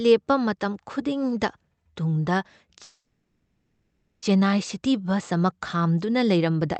ꯂꯦꯞꯄ ꯃꯇꯝꯈꯨꯗꯤꯡꯗ ꯇꯨꯡꯗ ꯆꯦꯟꯅꯥꯏ ꯁꯤꯇꯤ ꯕꯁ ꯑꯃ ꯈꯥꯝꯗꯨꯅ ꯂꯩꯔꯝꯕꯗ